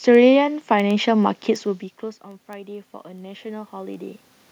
Australian financial markets will be closed on Friday for A national holiday